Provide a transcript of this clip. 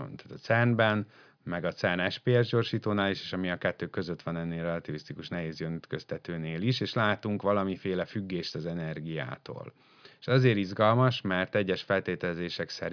tehát a CERN-ben, meg a CERN SPS gyorsítónál is, és ami a kettő között van ennél relativisztikus nehéz jönütköztetőnél is, és látunk valamiféle függést az energiától. És azért izgalmas, mert egyes feltételezések